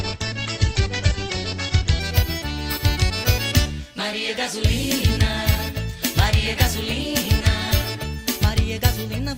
Maria Gasolina, Maria Gasolina. Maria Gasolina,